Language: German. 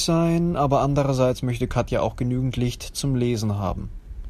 sein, aber andererseits möchte Katja auch genügend Licht zum Lesen haben.